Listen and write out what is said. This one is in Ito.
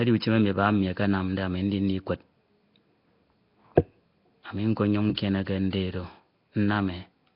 Edi ufin emi baba mmi akanamde ami ndi ndikud, ami nko nnyin nkiene ke nde oro nnam e